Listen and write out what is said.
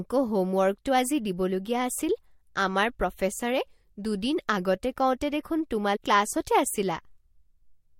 অংক হোমৱৰ্কটো আজি দিবলগীয়া আছিল? আমাক প্ৰফেছৰে দুদিন আগতে কওঁতে দেখোন তোমালোক ক্লাছতে আছিলা।